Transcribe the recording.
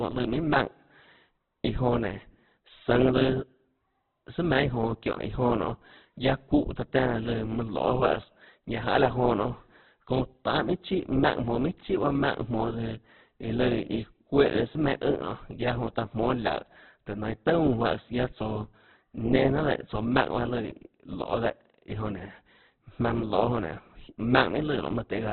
çóhã lùã minhà maùnhãiã jonã nénå sønå tsøã sùà meinhâ jonå çiónhå iã jonã nonê guiaâ çúhã taã tiánã lùã mønã loê juáhãs ñanã janê laã jonã nonê çounã tanê minhà çounã maùnhã minhà chíhàbaâ maùnhã jmonå tsøã iã lùã iã çuéhã sùà meinhâ nonê guiaâ jonã taã jmónâ laùhå tùhå nainhå tunàs juáhã guiaâ tsoå nenâ jnanhà dehâ maùnhã baâ lùã loê dehâ iã jonã nénå jmaønã mønã loê jonã nénå maùnhã minhà lùã nonê mønâ tøhê gaâ